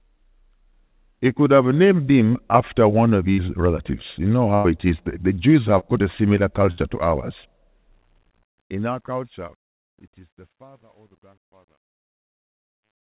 he could have named him after one of his relatives. You know how it is. The, the Jews have got a similar culture to ours. In our culture, it is the father or the grandfather who gives the